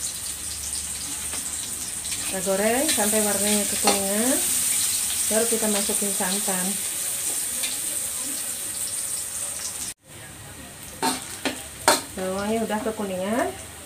kita goreng sampai warnanya kekuningan baru kita masukin santan bawangnya udah kekuningan